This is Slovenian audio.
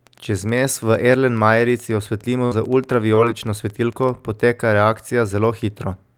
Če zmes v erlenmajerici osvetlimo z ultravijolično svetilko, poteka reakcija zelo hitro.